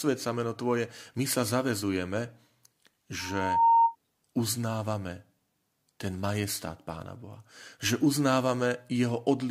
sa meno tvoje, my sa zavezujeme, že uznávame ten majestát Pána Boha. Že uznávame jeho